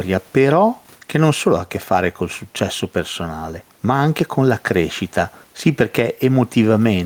però che non solo ha a che fare col successo personale, ma anche con la crescita, sì perché emotivamente